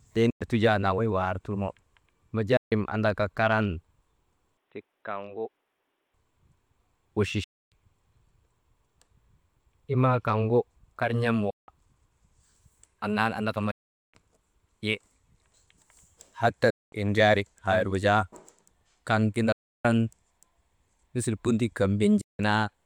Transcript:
Dee ner tujandaan wey waar turŋo majaarim andak karan ti kaŋgu wuchichiri, imaa kaŋgu kar n̰am wawa annan andaka yi, hadat windriyari aa irgu jaa kaŋ gindika karan misil bunduk kan binjikinaa